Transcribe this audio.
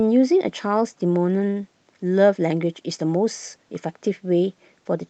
using A child's love language is the most effective way for the